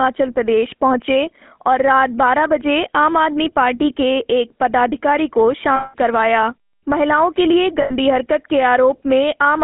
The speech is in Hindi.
हिमाचल प्रदेश पहुंचे और रात 12 बजे आम आदमी पार्टी के एक पदाधिकारी को शामिल करवाया महिलाओं के लिए गंदी हरकत के आरोप में आम